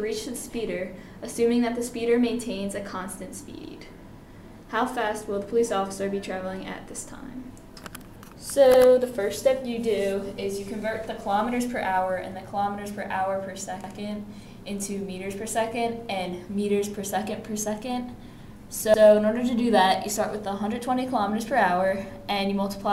reach the speeder, assuming that the speeder maintains a constant speed? How fast will the police officer be traveling at this time? So the first step you do is you convert the kilometers per hour and the kilometers per hour per second into meters per second and meters per second per second. So in order to do that, you start with the 120 kilometers per hour and you multiply